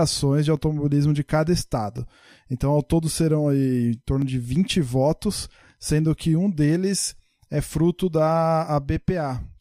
federações de automobilismo de cada estado. Então, ao todo serão aí, em torno de 20 votos, sendo que um deles é fruto da BPA,